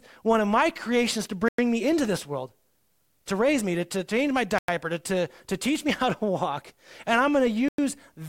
one of my creations to bring me into this world, to raise me, to, to change my diaper, to, to, to teach me how to walk. And I'm going to use